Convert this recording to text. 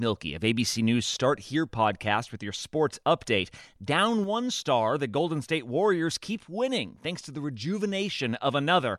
Milkey of ABC News Start Here podcast with your sports update. Down one star, the Golden State Warriors keep winning thanks to the rejuvenation of another.